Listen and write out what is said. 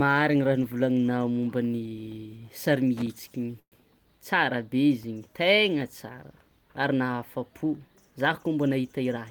Mariny raha novolaninao momba ny sarimietsiky igny, tsara be izy igny tegna tsara, ary nahafapo zah mbô nahita i raha